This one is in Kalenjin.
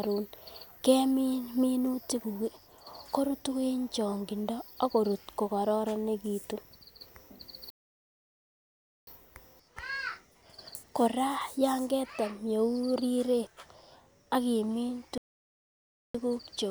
kemin minutik kuk ih korutu en chong'indo ak korut kokororonekitun, kora yan ketem yeu riret ak imin tuguk cheu